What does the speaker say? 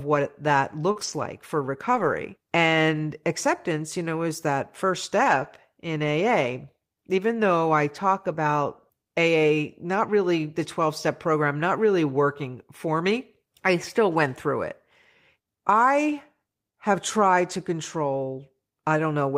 what that looks like for recovery. And acceptance, you know, is that first step in AA. Even though I talk about AA, not really the 12 step program, not really working for me. I still went through it. I have tried to control, I don't know